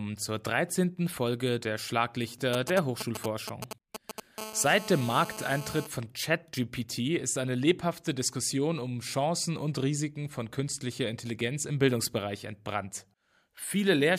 zur 13. Folge der Schlaglichter der Hochschulforschung. Seit dem Markteintritt von ChatGPT ist eine lebhafte Diskussion um Chancen und Risiken von künstlicher Intelligenz im Bildungsbereich entbrannt. Viele